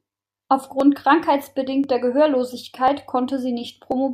Aufgrund krankheitsbedingter Gehörlosigkeit konnte sie nicht